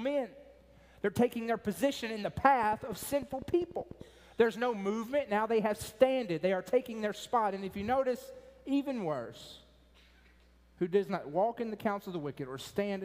men. They're taking their position in the path of sinful people. There's no movement. Now they have standed. They are taking their spot. And if you notice, even worse, who does not walk in the counsel of the wicked, or stand